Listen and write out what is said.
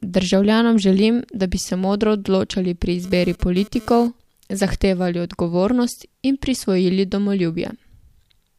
Državljanom želim, da bi se modro odločali pri izbiri politikov, zahtevali odgovornost in prisvojili domoljubje.